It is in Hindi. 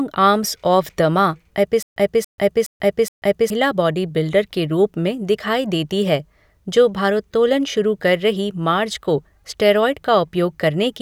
arms of the Ma" episode महिला बॉडी बिल्डर के रूप में दिखाई देती है, जो भारोत्तोलन शुरू कर रही मार्ज को स्टेरॉयड का उपयोग करने की